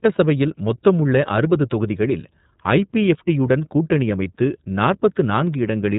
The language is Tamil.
சட்டசபையில் மொத்தம் உள்ள அறுபது தொகுதிகளில் ஐபிஎஃப்ட்டியுடன் கூட்டணி அமைத்து நாற்பத்து நான்கு இடங்களில்